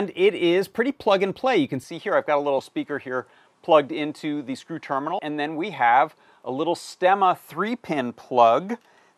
it is pretty plug and play. You can see here I've got a little speaker here plugged into the screw terminal and then we have a little Stemma 3 pin plug